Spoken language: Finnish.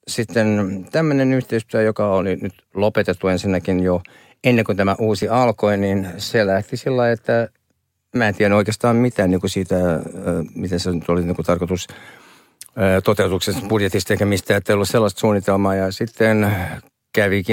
sitten tämmöinen yhteistyö, joka oli nyt lopetettu ensinnäkin jo ennen kuin tämä uusi alkoi, niin se lähti sillä että mä en tiedä oikeastaan mitään niin kuin siitä, miten se nyt oli niin kuin tarkoitus toteutuksessa budjetista eikä mistä, että ei ollut sellaista suunnitelmaa. Ja sitten kävikin